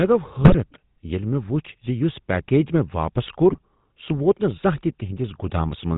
گوٚو حٲرتھ ییٚلہ مےٚ وٗچھ ز یٗس پیکج مےٚ واپس کوٚر سٗہ ووت نہٕ زانٛہہ تہ تہنٛدس گٗدامس منٛز!